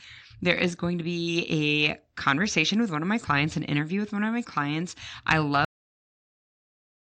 there is going to be a conversation with one of my clients, an interview with one of my clients. I love